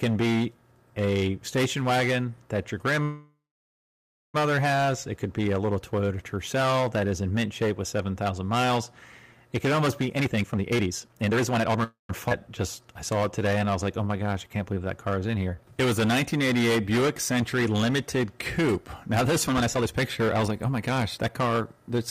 can be a station wagon that your grandmother has. It could be a little Toyota Tercel that is in mint shape with 7,000 miles. It could almost be anything from the 80s. And there is one at Auburn Fall that just, I saw it today and I was like, oh my gosh, I can't believe that car is in here. It was a 1988 Buick Century Limited Coupe. Now, this one, when I saw this picture, I was like, oh my gosh, that car that